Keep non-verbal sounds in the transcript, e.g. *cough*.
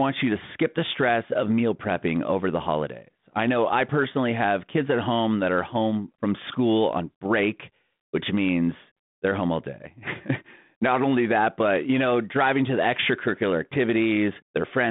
wants you to skip the stress of meal prepping over the holidays. I know I personally have kids at home that are home from school on break, which means they're home all day. *laughs* Not only that, but, you know, driving to the extracurricular activities, their friends'